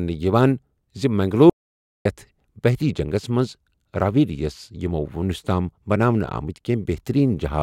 وننہٕ یوان زِ منگلور یتھ بحری جنگس منز راویریس یمو وُنس تام بناونہٕ آمٕتی کیٚنٛہ بهترین جہازٕ۔